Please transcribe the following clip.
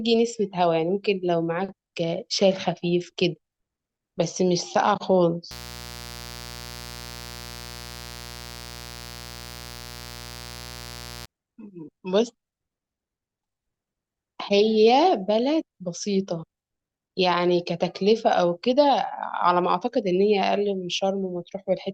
بتيجي نسمة هوا يعني ممكن لو معاك آه، شاي خفيف كده بس مش ساقعة خالص بص هي بلد بسيطة يعني كتكلفة أو كده على ما أعتقد إن هي أقل من شرم ومطروح والحتت